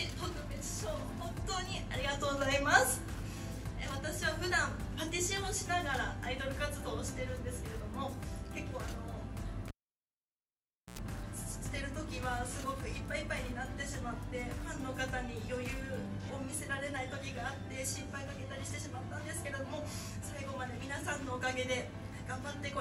特別賞本当にありがとうございます私は普段パティシエをしながらアイドル活動をしてるんですけれども結構あのしてる時はすごくいっぱいいっぱいになってしまってファンの方に余裕を見せられない時があって心配かけたりしてしまったんですけれども最後まで皆さんのおかげで頑張ってこ